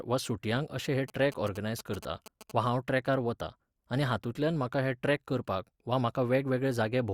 वा सुटयांक अशे हे ट्रॅक ऑर्गनायज करतां, वा हांव ट्रॅकार वतां, आनी हातूंतल्यान म्हाका हे ट्रॅक करपाक वा म्हाका वेगवेगळे जागे